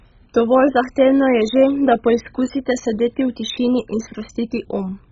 Dovolj zahtevno je že, da poizkusite sedeti v tišini in sprostiti um.